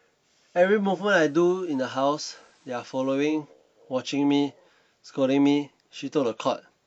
every movement I do in the house they are following watching me scolding me she told the court